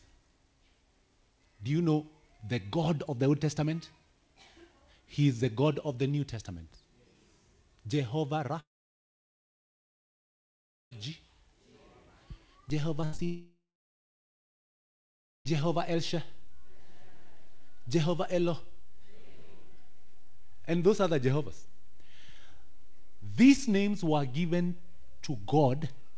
Do you know the God of the Old Testament? He is the God of the New Testament. Jehovah Ra. G. Jehovah Sidke. Jehovah Elsha. Jehovah Eloh. And those are the Jehovah's. These names were given to God